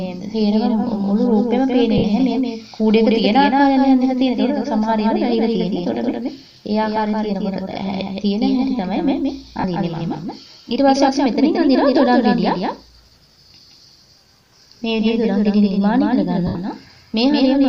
සේරම මුළු රූපෙම පේන්නේ නැහැ මේ කූඩයක තියෙන ආකාරයෙන් හැඳිලා තියෙන. ඒතකොට සමහර ඒවා වැහිලා තියෙන්නේ. ඒතකොට මේ ඒ ආකාරයේ තියෙනකොට තියෙන හැටි තමයි මේ අඳින්නේ මම. ඊට පස්සේ අපි මෙතනින් අඳිනවා දොඩම් ගෙඩියක්. මේ විදිහට දොඩම් ගෙඩිය නිර්මාණය කරගන්නවා. මේ හරියම